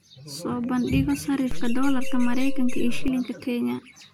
soo bandhigo sarifka doolarka Maraykanka iyo shilinka Kenya